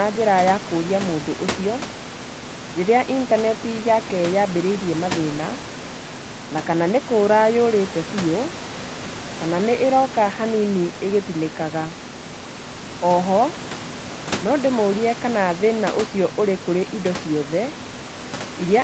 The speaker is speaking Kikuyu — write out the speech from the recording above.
njĩra yakũria mũndũ ũcio, rĩrĩa intaneti yake yambĩrĩirie mathĩna, na kana nĩkũra yũrĩte biũ, kana nĩ ĩroka hanini ĩgĩtinĩkaga. Oho, nondĩmũrie kana thĩna ũcio ũrĩ kũrĩ indo ciothe iria